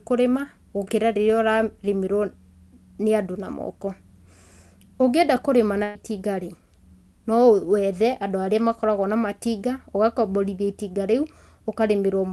kũrĩma gũkĩra rĩrĩa ũrarĩmĩrwo nĩ andũ na moko. Ũngĩenda kũrĩma na itinga rĩ, no wethe andũ arĩa makoragwo na matinga, ũgakomborithio itinga rĩu ũkarĩmĩrwo